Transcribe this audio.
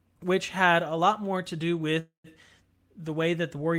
which had a lot more to do with the way that the Warriors